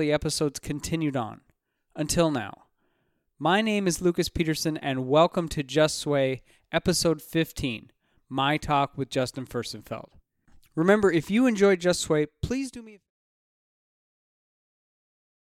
the episodes continued on, until now. My name is Lucas Peterson, and welcome to Just Sway, episode 15 my talk with Justin Furstenfeld. Remember, if you enjoyed Just Sway, please do me a favor and leave a rating or a review on iTunes